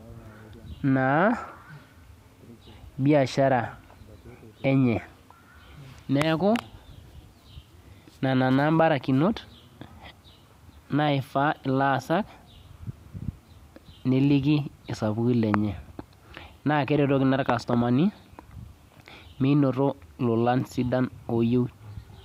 naa biashara enye neaku nona mbarikinot naifaa laasak neliki sapukin lenye na keleliaki irkastomani minoto lolan sidan